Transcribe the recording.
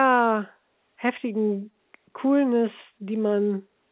heftigen Coolness, die man